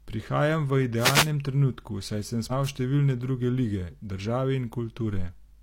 Prihajam v idealnem trenutku, saj sem spoznal številne druge lige, države in kulture.